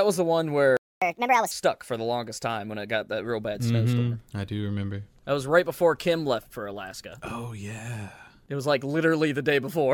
was the one where remember I was stuck for the longest time when I got that real bad snowstorm. Mm-hmm. I do remember. That was right before Kim left for Alaska. Oh yeah. It was like literally the day before.